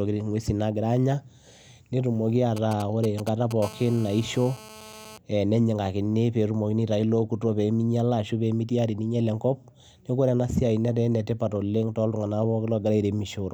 netumokii ainguraa metaa oree enkata pookin naishoo nitayuuni ilookuto metaa mandala neeku etaa ena siai ene tipat oleng